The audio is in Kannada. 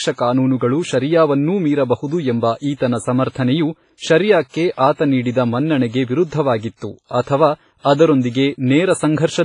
ಕಾನೂನುಗಳು ಶರಿಯಾವನ್ನೂ ಮೀರಬಹುದು ಎಂಬ ಈತನ ಸಮರ್ಥನೆಯು ಶರಿಯಾಕ್ಕೆ ಆತ ನೀಡಿದ ಮನ್ನಣೆಗೆ ವಿರುದ್ಧವಾಗಿತ್ತು ಅಥವಾ ಅದರೊಂದಿಗೆ ನೇರ ಸಂಘರ್ಷದಲ್ಲಿತ್ತು.